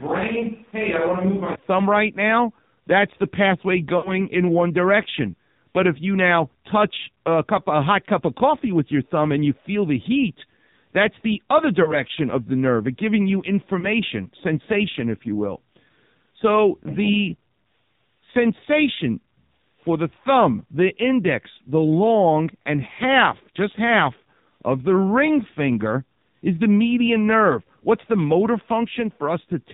brain, hey, I want to move my thumb right now, that's the pathway going in one direction. But if you now touch a cup a hot cup of coffee with your thumb and you feel the heat, that's the other direction of the nerve, giving you information, sensation, if you will. So mm-hmm. the sensation for the thumb, the index, the long, and half, just half, of the ring finger is the median nerve. What's the motor function for us to